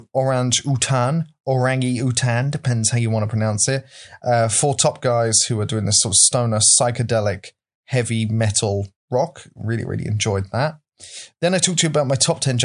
Orange Utan, Orangi Utan, depends how you want to pronounce it. Uh, four top guys who are doing this sort of stoner, psychedelic, heavy metal rock. Really, really enjoyed that. Then I talked to you about my top 10